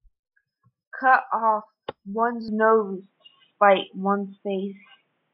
Cut off one's nose to spite one's face.